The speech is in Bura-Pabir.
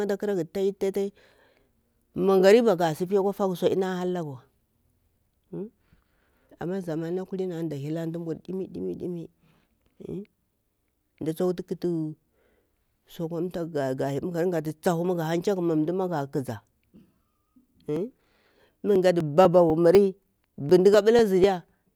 tai tai ata ƙaraga mangariba ga sifi akwa faku sauɗi na hallagawa amma zaman na kuhiyi da hilantu mbur ɗim-ɗim mda tsuktu ƙatu su akwa thamku wa mu gu gafu tsahu zaga ƙaza mu gu ghatu baban miri bin diga a ɓula zi diya